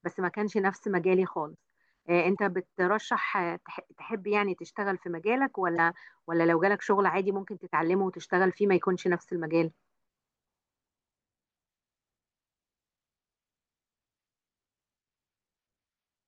بس ما كانش نفس مجالي خالص اه، انت بترشح اه، تح- تحب يعني تشتغل في مجالك ولا ولا لو جالك شغل عادي ممكن تتعلمه وتشتغل فيه ما يكونش نفس المجال